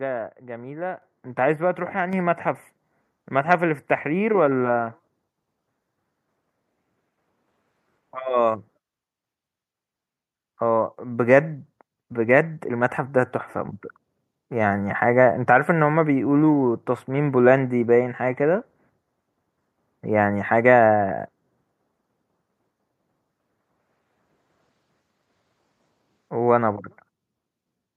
حاجة جميلة انت عايز بقى تروح يعني متحف المتحف اللي في التحرير ولا اه اه بجد بجد المتحف ده تحفة يعني حاجة انت عارف ان هما بيقولوا تصميم بولندي باين حاجة كده يعني حاجة وانا برضه